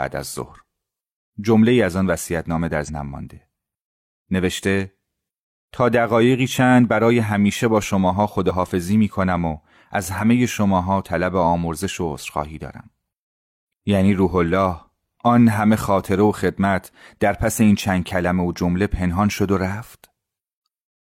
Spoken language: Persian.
از ظهر. جمله از آن نامه در ذهنم مانده. نوشته تا دقایقی چند برای همیشه با شماها خداحافظی می کنم و از همه شماها طلب آمرزش و عذرخواهی دارم. یعنی روح الله آن همه خاطره و خدمت در پس این چند کلمه و جمله پنهان شد و رفت؟